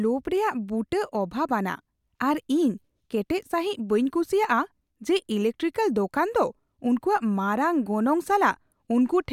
ᱞᱳᱵᱷ ᱨᱮᱭᱟᱜ ᱵᱩᱴᱟᱹ ᱚᱵᱷᱟᱵᱽ ᱟᱱᱟᱜ, ᱟᱨ ᱤᱧ ᱠᱮᱴᱮᱡ ᱥᱟᱹᱦᱤᱡ ᱵᱟᱹᱧ ᱠᱩᱥᱤᱭᱟᱜᱼᱟ ᱡᱮ ᱤᱞᱮᱠᱴᱨᱤᱠᱮᱞ ᱫᱚᱠᱟᱱ ᱫᱚ ᱩᱱᱠᱩᱭᱟᱜ ᱢᱟᱨᱟᱝ ᱜᱚᱱᱚᱝ ᱥᱟᱞᱟᱜ ᱩᱱᱠᱩ